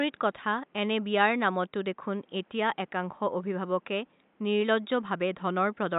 কথা এনে বিয়াৰ নামতো দেখোন এতিয়া একাংশ অভিভাৱকে নিৰ্লজ্জভাৱে ধনৰ